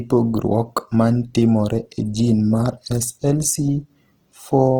pogruok ma timore e gin mar SLC401